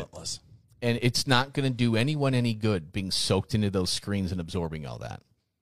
relentless. it. And it's not going to do anyone any good being soaked into those screens and absorbing all that.